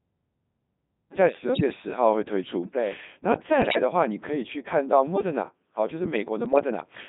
在十二月十号会推出。对，然后再来的话，你可以去看到 Moderna，好，就是美国的 Moderna。